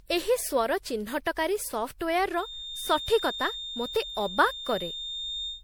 ଏହି ସ୍ୱର ଚିହ୍ନଟକାରୀ ସଫ୍ଟୱେୟାର୍‌ର ସଠିକତା ମୋତେ ଅବାକ୍ କରେ।